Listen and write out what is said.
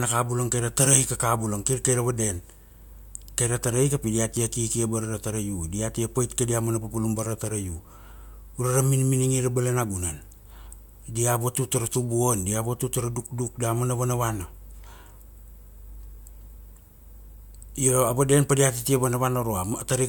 ka kabula kai ra tarai kabulang. Kir kaira vaden. Kaira taraika pi diata kiki abara ra taraiu. Diata tia pait kadia mana papalum bara ra taraiu. Ure ra minimingi ra balanagunan. Dia vatut ra tubuan, dia vatut ra dukduk damana vanavana. Io a vaden padiata te vanavana aro. A taraika